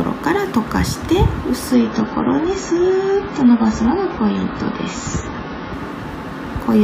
ろから溶かして薄いところにスーッと伸ばすのがポイントです濃ゆ